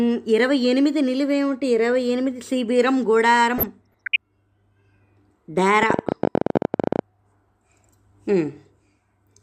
ఇరవై ఎనిమిది నిలువేమిటి ఇరవై ఎనిమిది శిబిరం గుడారం డేరా